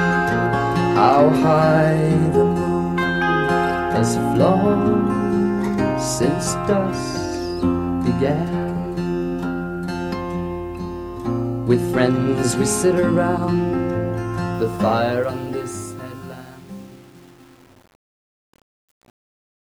How high the moon has flown since dusk began. With friends we sit around the fire on this headlamp. Sometimes